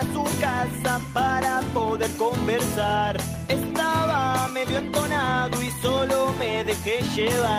a su casa para poder conversar. Estaba medio entonado y solo me dejé llevar.